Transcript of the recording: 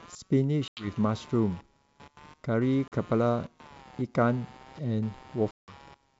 spinach with Mushroom Kari Kepala Ikan and waffle